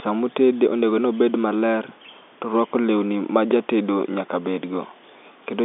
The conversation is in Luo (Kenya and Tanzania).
samo otede obed maler torwako lewni ma jatedo nyaka bedgo. Kendo